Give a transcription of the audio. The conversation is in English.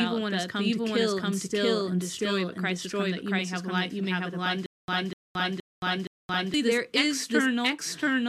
about that the evil one has come to kill and steal and destroy, but Christ has come that you may have life and have it abundantly. this external,